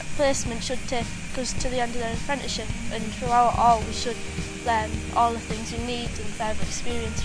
placement should take us to the end of the apprenticeship and throughout all we should learn all the things you need and have experience